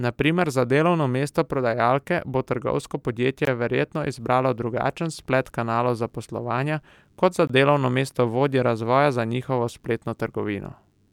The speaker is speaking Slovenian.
Na primer za delovno mesto prodajalke bo trgovsko podjetje verjetno izbralo drugačen splet kanalov zaposlovanja kot za delovno mesto vodje razvoja za njihovo spletno trgovino.